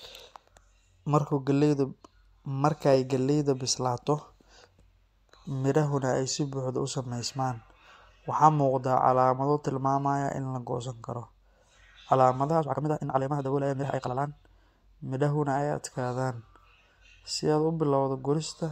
Markay galleyda bislaato, midhahuna ay si buuxda u sameysmaan, waxaa muuqda calaamado tilmaamaya in la goosan karo. Calaamadahaas waxaa ka mid ah in caleemaha daboolaya midhaha ay qalalaan, midhahuna ay adkaadaan. Si aad u bilowdo gurista,